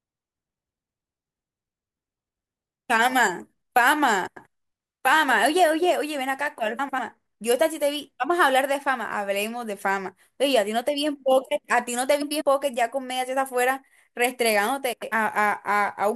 Fama, fama, fama. Oye, oye, oye, ven acá, ¿cuál fama? Yo esta sí te vi, vamos a hablar de fama, hablemos de fama. Oye, a ti no te vi en pocket, a ti no te vi en pocket ya con medias afuera restregándote a, a, a, a un